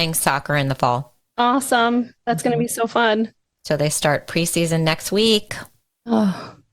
soccer in the fall awesome that's mm-hmm. going to be so fun so they start preseason next week oh